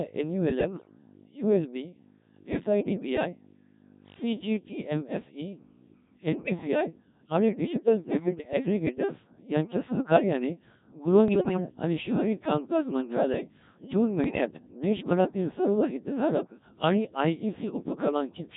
NULM, ULB, SIDBI, CGTMSE, NPCI आणि digital payment aggregators यांच्या सहकार्याने गृह निर्माण आणि शहरी कामकाज मंत्रालय जून महिन्यात देशभरातील सर्व हितधारक आणि आयईसी उपक्रमांची